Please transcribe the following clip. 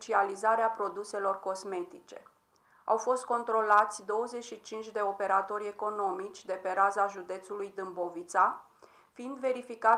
comercializarea produselor cosmetice. Au fost controlați 25 de operatori economici de pe raza județului Dâmbovița, fiind verificate